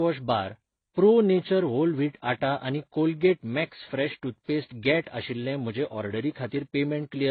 bar, pro nature whole wheat atta आनी Colgate max fresh toothpaste गॅट आशिल्ले म्हजे ऑर्डरी खातीर पेमँट क्लियर